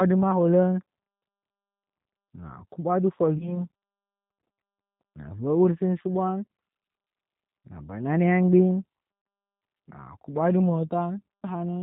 mahələn hɨna kɨbwadɨ fogeing hɨna va wurgin shinwan hɨna ba̱nan yamgbeing hɨna kɨɓwadɨ motan